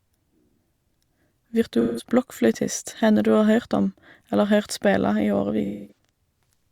Virtuos blokkfløytist, henne du har høyrt om, eller høyrt spela, i årevis.